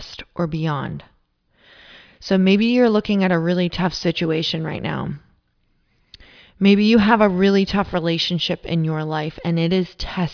or beyond. So maybe you're looking at a really tough situation right now. Maybe you have a really tough relationship in your life and it is testing